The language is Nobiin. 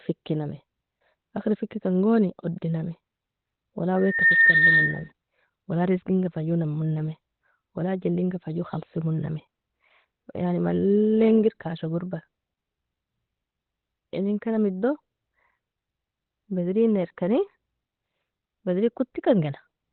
fikinami, akhra fikikan goni odianmi, wala weaka fa iska alimonami, wala rizginga fa jo namonami, wala jellinga fa jo khalsimonami, yani malle inger kasha gorba, inin karamido bardil nerkani, bardil kotikan gena.